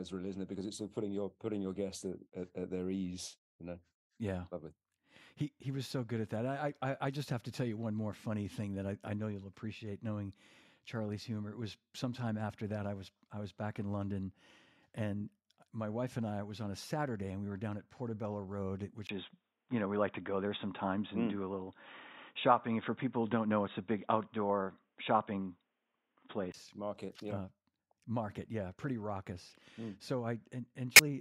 really, isn't it? Because it's sort of putting your putting your guests at, at, at their ease. You know. Yeah. Lovely. He he was so good at that. I, I I just have to tell you one more funny thing that I, I know you'll appreciate knowing Charlie's humor. It was sometime after that I was I was back in London, and my wife and I was on a Saturday and we were down at Portobello Road, which is you know we like to go there sometimes and mm. do a little shopping. For people who don't know, it's a big outdoor shopping place market. Yeah. Uh, market. Yeah, pretty raucous. Mm. So I and, and Charlie